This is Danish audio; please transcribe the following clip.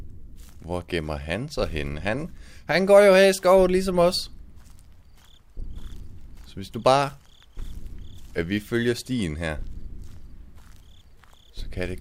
Hvor gemmer han sig henne? Han, han går jo her i skovet, ligesom os. Så hvis du bare... At vi følger stien her så kan det